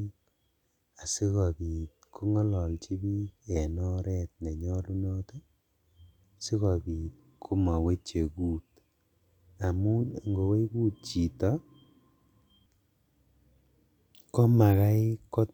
asikobit kongololji bik en oret nenyolunot sikobit komoweche kut, amun ingowech kut chito komakai